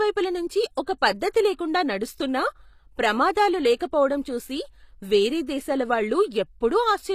వైపుల నుంచీ ఒక పద్ధతి లేకుండా నడుస్తున్నా ప్రమాదాలు లేకపోవటం చూసి వేరే దేశాల వాళ్ళు ఎప్పుడూ